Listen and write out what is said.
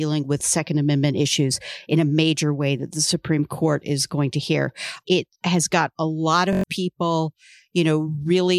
dealing with Second Amendment issues in a major way that the Supreme Court is going to hear. It has got a lot of people you know, really